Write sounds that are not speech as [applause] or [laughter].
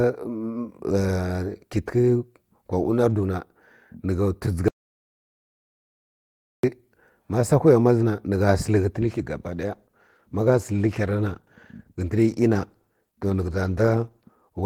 [hesitation] kintəkə kisa unar dwi na gha twi dʒiga ma sawhi yamwa zi na ni gha sel ghətən hi gaba ɗaga ma səl hi ghə ni iyi na to ni ghə za dʒa